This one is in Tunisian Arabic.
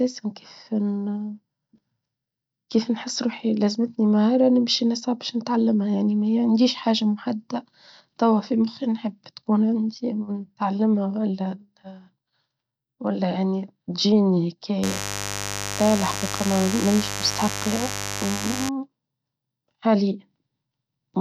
أساساً كيف نحس روحي لازمتني مهارة نمشي نسعى باش نتعلمها يعني ما يعني إيش حاجة محددة طوى في مخي نحب تكون عندي ونتعلمها ولا يعني جيني هكاية لا الحقيقة ما منيش مستحقها حالياً وما